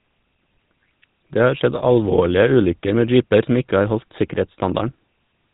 Det har skjedd alvorlige ulykker med jeeper som ikke har holdt sikkerhetsstandarden.